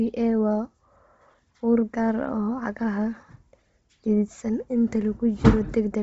IVA waa ur gaar ah oo cagaha dhididsan inta lagu jiro jirro degdeg